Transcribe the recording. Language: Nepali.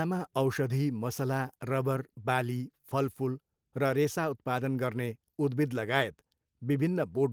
औषधी, मसला, रबर, बाली, फलफुल र रेसा उत्पादन गर्ने उद्भिदलगायत विभिन्न